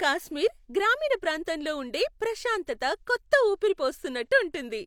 కాశ్మీర్ గ్రామీణ ప్రాంతంలో ఉండే ప్రశాంతత కొత్త ఊపిరి పోస్తున్నట్టు ఉంటుంది.